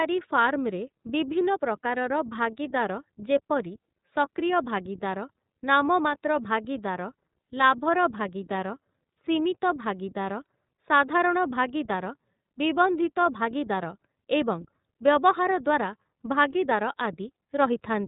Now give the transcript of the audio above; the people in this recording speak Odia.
ଫାର୍ମରେ ବିଭିନ୍ନ ପ୍ରକାରର ଭାଗୀଦାର ଯେପରି 'ସକ୍ରିୟ ଭାଗୀଦାର', 'ନାମମାତ୍ର ଭାଗୀଦାର', 'ଲାଭର ଭାଗୀଦାର', 'ସୀମିତ ଭାଗୀଦାର', 'ସାଧାରଣ ଭାଗୀଦାର', 'ବିବନ୍ଧିତ ଭାଗୀଦାର', ଏବଂ 'ବ୍ୟବହାର ଦ୍ୱାରା ଭାଗୀଦାର' ଆଦି ରହିଥାନ୍ତି